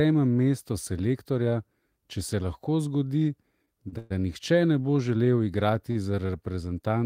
sprejmem mesto selektorja, če se lahko zgodi, da nihče ne bo želel igrati za reprezentanco?